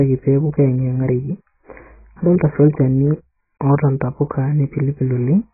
pee eeng'enkareki. Adolta sii olchani oata intapuka nipilpil oleng',